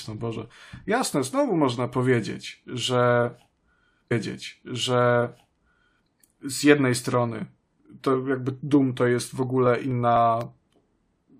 Boże. Jasne, znowu można powiedzieć, że z jednej strony to jakby Doom to jest w ogóle inna